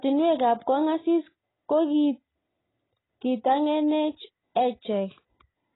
Emotunwek ab kong asis kokitangeenech echeket.